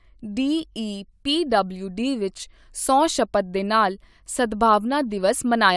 DEPwD ਵਿੱਚ ਸਹੁੰ ਸ਼ਪਥ ਦੇ ਨਾਲ ਸਦਭਾਵਨਾ ਦਿਵਸ ਮਨਾਇਆ